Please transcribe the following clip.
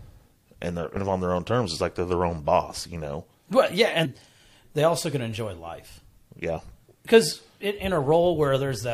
and they're they're of on their own terms. It's like they're their own boss, you know. Well, yeah, and they also can enjoy life. Yeah, because in, in a role where there's that